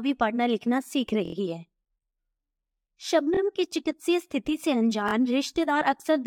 भी पढ़ना लिखना सीख रही है शबनम की चिकित्सीय स्थिति से अनजान रिश्तेदार अक्सर